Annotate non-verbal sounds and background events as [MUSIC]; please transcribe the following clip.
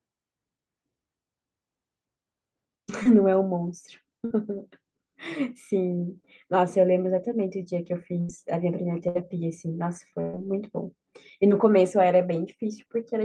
[LAUGHS] não é um monstro. Sim. Nossa, eu lembro exatamente o dia que eu fiz a minha primeira terapia, assim. Nossa, foi muito bom. E no começo era bem difícil, porque era